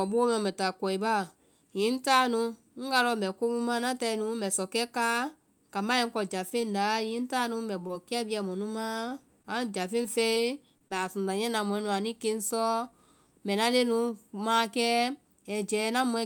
mbɛ táa kɔi baɔ, hiŋi ŋ taa nu, ŋ woa lɔɔ mbɛ komu ma, ŋna tae nu mbɛ sɔka káa, kambá yɛ ŋ kɔ jáfeŋ la. hiŋi ŋ táa nu mbɛ bɔ kia bia mɔ nu maa, na jáfeŋ fɛe mbɛ a sunda niyɛ na mɔɛ nuã anui keŋ sɔɔ. mbɛ na leŋɛ nu maãkɛɛ, ai jɛɛ na mɔɛ